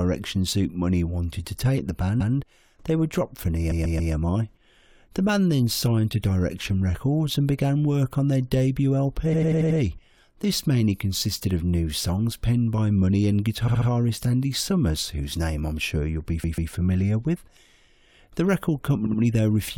direction Zoot Money wanted to take the band, they were dropped from EMI. The band then signed to Direction Records and began work on their debut LP, this mainly consisted of new songs penned by Money and guitarist Andy Summers, whose name I'm sure you'll be familiar with. The record company, though,